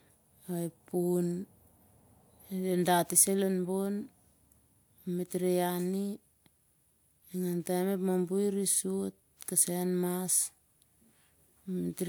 ap ep pun met re dat i sai lon bon ap met re ian i. ningan taem ep mabuuh rere sot kasai han mas met